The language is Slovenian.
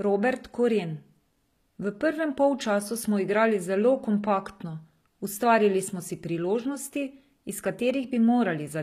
Robert Koren: "V prvem polčasu smo igrali zelo kompaktno, ustvarili smo si priložnosti, iz katerih bi morali